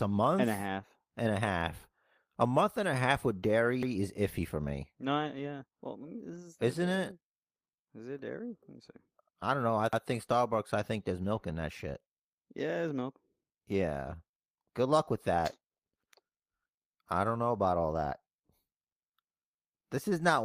a month and a half. and a half. A month and a half with dairy is iffy for me, No, yeah. Well, mm, is isn't it? Is it dairy? Let me see. I don't know. I think Starbucks. I think there's milk in that shit. Yeah, there's milk. Yeah. Good luck with that. I don't know about all that. This is not